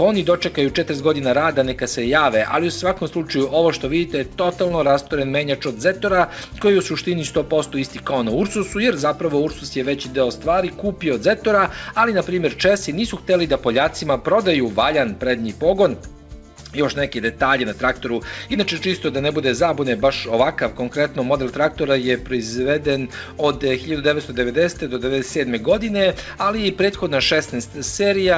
oni dočekaju 40 godina rada, neka se jave, ali u svakom slučaju ovo što vidite je totalno rastoren menjač od Zetora, koji je u suštini 100% isti kao na Ursusu, jer zapravo Ursus je veći deo stvari kupio od Zetora, ali na primjer primjer Česi nisu hteli da Poljacima prodaju valjan prednji pogon, još neke detalje na traktoru. Inače, čisto da ne bude zabune, baš ovakav konkretno model traktora je proizveden od 1990. do 1997. godine, ali i prethodna 16 serija